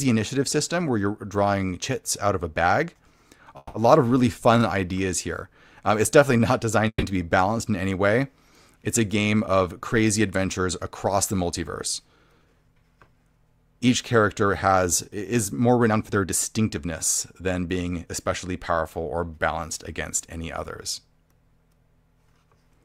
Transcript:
initiative system where you're drawing chits out of a bag. A lot of really fun ideas here. Um, it's definitely not designed to be balanced in any way. It's a game of crazy adventures across the multiverse. Each character has is more renowned for their distinctiveness than being especially powerful or balanced against any others.